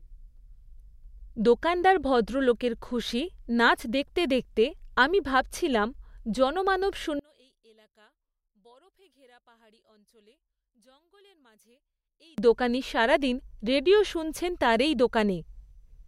দোকানদার ভদ্রলোকের খুশি, নাচ দেখতে দেখতে আমি ভাবছিলাম জনমানবশূণ্য এই এলাকা, বরফে ঘেরা পাহাড়ি অঞ্চলে, জঙ্গলের মাঝে এই দোকানী সারাদিন রেডিও শুনছেন তার এই দোকানে।